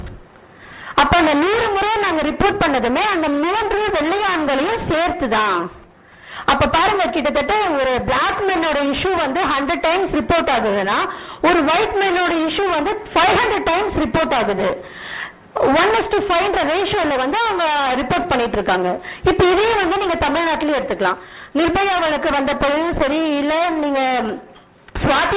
அப்ப அந்த நூறு முறை நாங்க ரிப்போர்ட் பண்ணதுமே அந்த மூன்று வெள்ளையான்களையும் சேர்த்து தான் அப்ப பாருங்க கிட்டத்தட்ட ஒரு பிளாக் மேனோட இஷ்யூ வந்து ஹண்ட்ரட் டைம்ஸ் ரிப்போர்ட் ஆகுதுன்னா ஒரு ஒயிட் மேனோட இஷ்யூ வந்து ஃபைவ் ஹண்ட்ரட் டைம்ஸ் ரிப்போர்ட் ஆகுது ஒன் எஸ் டு ஃபைவ்ன்ற ரேஷியோவில் வந்து அவங்க ரிப்போர்ட் பண்ணிட்டு இருக்காங்க இப்போ இதே வந்து நீங்க தமிழ்நாட்டிலேயே எடுத்துக்கலாம் நிர்பயா வழக்கு வந்தப்பையும் சரி இல்லை நீங்க சுவாதி